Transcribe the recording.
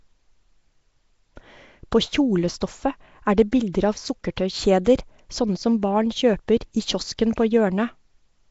På kjolestoffet er det bilder av sukkertøykjeder, sånne som barn kjøper i kiosken på hjørnet.